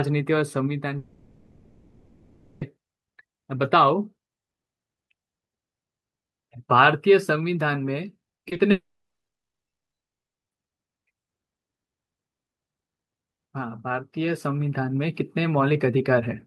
राजनीति और संविधान अब बताओ भारतीय संविधान में कितने हाँ भारतीय संविधान में कितने मौलिक अधिकार हैं